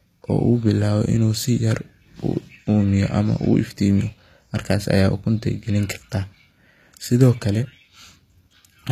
ukunta Gali, ukunta